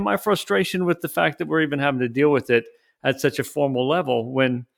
and my frustration with the fact that we're even having to deal with it at such a formal level. When